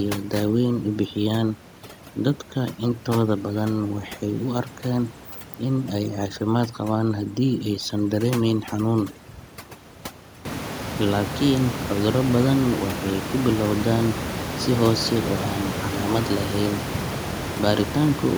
iyo daaweyn u bixiyaan. Dadka intooda badan waxay u arkaan in ay caafimaad qabaan haddii aysan dareemeyn xanuun, laakin cuduro badan waxay ku bilowdaan si hoose oo aan calaamad lahayn. Baritaanku